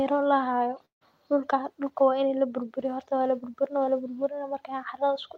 miro lahayo dulka wa in laburburiyaah walburburinaah carada iskudax